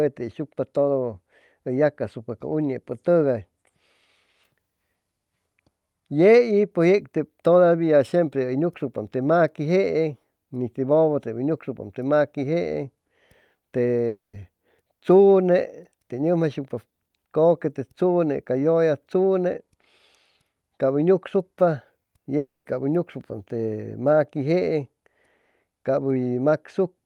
cuete hʉyshucpa todo hʉy yacasucpa ca uñepʉ tʉgay yei pues yei tep todavia shempre hʉy nucsucpam te maque jeeŋ ni te bobo tep hʉy nucsucpamte maqui jeen te chune tey nʉmjayshucpa koque te chune ca llʉlla chune cap hʉy nucsucpa cap hʉy nucsucpa te maqui jeeŋ cap hʉy macsucpa